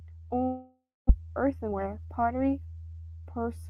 Only earthenware, pottery, porcelains,